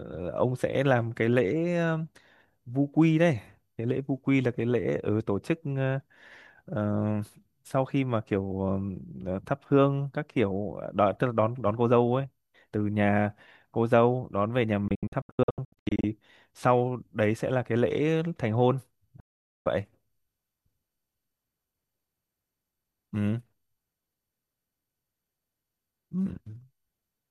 ờ, ông sẽ làm cái lễ ờ, vu quy đây cái lễ vu quy là cái lễ ở tổ chức Ờ, sau khi mà kiểu ờ, thắp hương các kiểu đón tức là đón đón cô dâu ấy từ nhà cô dâu đón về nhà mình thắp hương thì sau đấy sẽ là cái lễ thành hôn đấy vậy ừ. Ừ.